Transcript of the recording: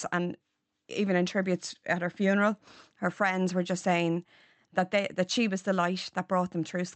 and even in tributes at her funeral, her friends were just saying that they that she was the light that brought them through